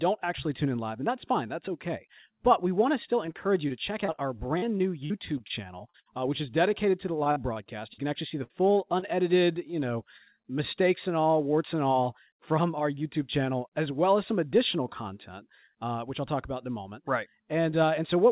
don't actually tune in live, and that's fine. That's okay. But we want to still encourage you to check out our brand new YouTube channel, uh, which is dedicated to the live broadcast. You can actually see the full, unedited, you know, mistakes and all, warts and all from our YouTube channel, as well as some additional content uh, which I'll talk about in a moment. Right. And uh, and so what